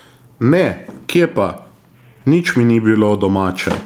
Ne, kje pa, nič mi ni bilo domače.